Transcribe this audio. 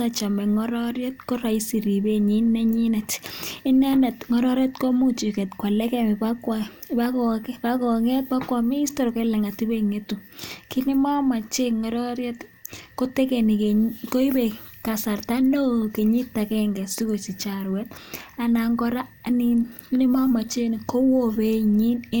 achame ngororek amun ngororek kekwerie Kwa osnet pa kwaget kii nimachameee ngororee chuuu ko Ameer tugun chepo piik kemeeee minutik chemitei mbaret ap Chito ako Eng ndonyo KO oooo beeeit